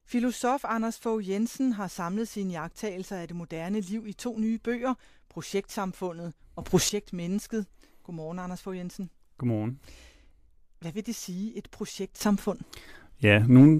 Filosof Anders Fogh Jensen har samlet sine jagttagelser af det moderne liv i to nye bøger, Projektsamfundet og Projekt Mennesket. Godmorgen, Anders Fogh Jensen. Godmorgen. Hvad vil det sige, et projektsamfund? Ja, nogen,